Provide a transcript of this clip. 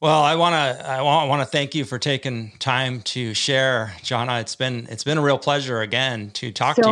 well i want to i want to thank you for taking time to share jana it's been it's been a real pleasure again to talk so to